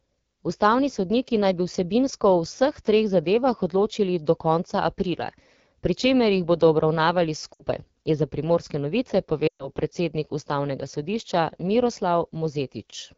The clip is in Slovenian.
Ustavni sodniki naj bi vsebinsko o vseh treh zadevah odločili do konca aprila, pri čemer jih bodo obravnavali skupaj, je za Primorske novice povedal predsednik ustavnega sodišča Miroslav Mozetič.